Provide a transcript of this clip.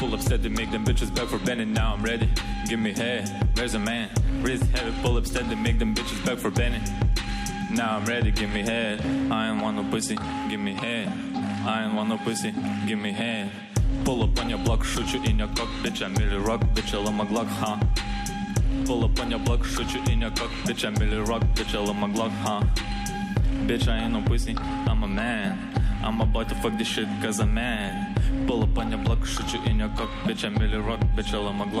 pull up steady, make them bitches back for bending. Now I'm ready, give me head, where's a man? Wrist heavy, pull up steady, make them bitches back for bending. Now I'm ready, give me head. I ain't want no pussy, give me head. I ain't want no pussy, give me head. Pull up on your block, shoot you in your cock, bitch. I'm really rock, bitch. I love my Glock, huh? Pull up on your block, shoot you in your cock, bitch. I'm really rock, bitch. I love my Glock, huh? Bitch, I ain't no pussy, I'm a man. I'm about to fuck this shit cause I'm mad. Pull up on your block, shoot you in your cock Bitch, I'm really rock, bitch, all on my Glock,